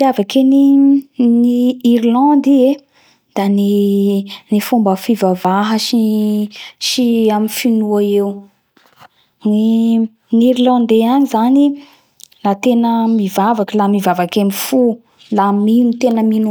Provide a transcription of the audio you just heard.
mapiavaky any iii irlandy i e da ny fomba fivavaha sy sy amy finoa eo; gny gny Irlandais agny zany i da tena mivavaky la mivavaky amy fo la mino tena mino